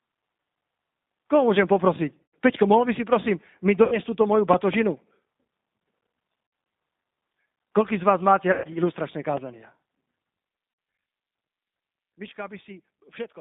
Koho môžem poprosiť? Peťko, mohol by si prosím mi doniesť túto moju batožinu? Koľko z vás máte radi ilustračné kázania? Miška, aby si všetko,